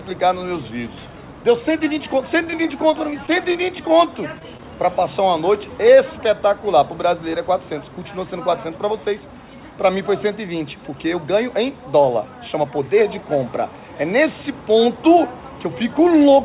explicar nos meus vídeos. Deu 120 conto, 120 conto pra mim, 120 conto. Pra passar uma noite espetacular. Pro brasileiro é 400. Continua sendo 400 pra vocês. Pra mim foi 120, porque eu ganho em dólar. Chama poder de compra. É nesse ponto que eu fico louco